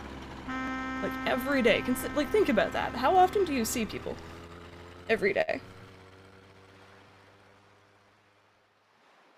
like every day, Consi like think about that. How often do you see people? Every day. I have friends.